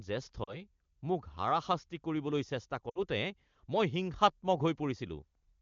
জ্যেষ্ঠই মোক হাৰাশাস্তি কৰিবলৈ চেষ্টা কৰোঁতে মই হিংসাত্মক হৈ পৰিছিলোঁ